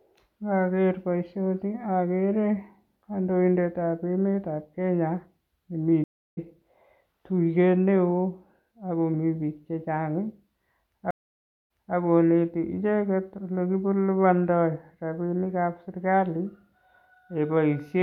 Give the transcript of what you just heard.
Noker boishoni okere kondointetab emetab Kenya miten tuyet neoo ak ko mii biik chechang ak konete icheket olekilibondo rabinikab serikali keboishen